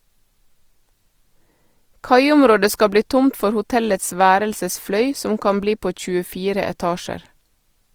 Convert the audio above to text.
Kaiområdet skal bli tomt for hotellets værelsesfløy, som kan bli på 24 etasjer.